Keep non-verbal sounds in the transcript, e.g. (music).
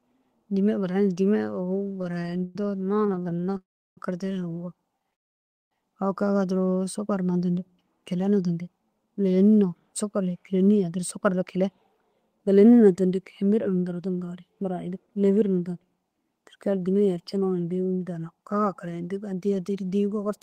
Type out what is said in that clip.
burani dîima burayito huŋko huna ginna kirdire. Au kaga duro sukar na duntug kile na duntug gîleni ye sukar ye sukar de kile gîleni re duntug (unintelligible) tike ru dîima yercinig impi wîni daha coo gali kaga keleyintig addi addi ru dîi gogortug